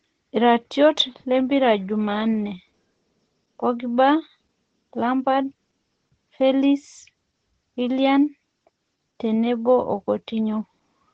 Iratiot lmpira Jumanne; Pogiba, Lampard, felis, W illian tenebo o Kotinyo